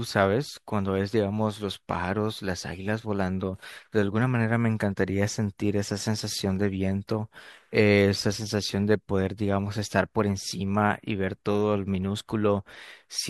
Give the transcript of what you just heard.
sabes, cuando ves, digamos, los pájaros, las águilas volando, de alguna manera me encantaría sentir esa sensación de viento, eh, esa sensación de poder, digamos, estar por encima y ver todo el minúsculo.